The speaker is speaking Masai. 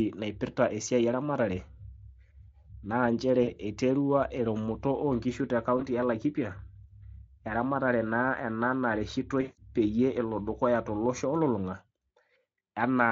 naipirta esiai eramatare naa nchere eiterua eremoto oonkishu te kaunti e Laikipia, eramatare naa ena narreshitoi peyie elo dukuya tolosho olulung'a enaa